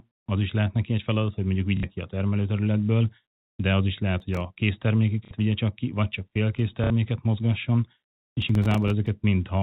az is lehet neki egy feladat, hogy mondjuk vigye ki a termelőterületből, de az is lehet, hogy a késztermékeket vigye csak ki, vagy csak félkészterméket mozgasson, és igazából ezeket mind, ha,